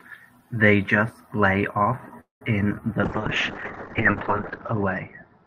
They just lay off in the bush and plugged away.